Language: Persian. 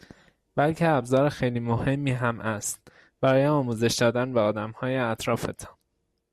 بلکه ابزار خیلی مهمی هم است برای آموزش دادن به آدمهای اطرافتان